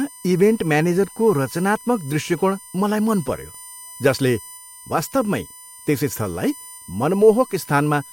event म्यानेजरको रचनात्मक दृष्टिकोण मलाई मन पऱ्यो, जसले वास्तवमै त्यस स्थललाई मनमोहक स्थानमा